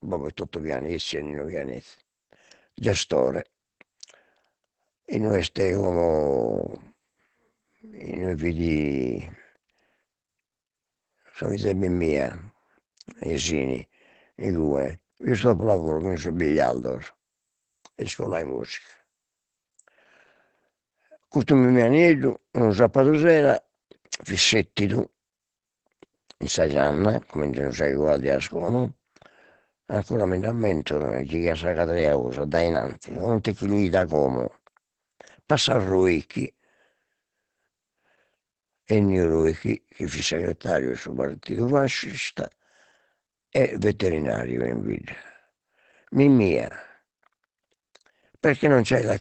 babbu 'e Toto Pianezzi e Nino Pianezzi, gestore, inue est como inue fidi sa fiza 'e Mimmia 'e Sini, igue in su dopolavoro bi fin sos billiardos e s'iscola 'e musica, custu Mimmia Nieddu unu sapadu sera fit settidu in sa gianna, comente sun sas guardias como ancora mind'ammento, gighiat sa cadrea 'osi addainanti, comente chi lu 'ida como, passa Roich, Ennio Roich chi fit segretariu 'e su paltidu fascista, e veterinariu in bidda, Mimmia perché non c'hai la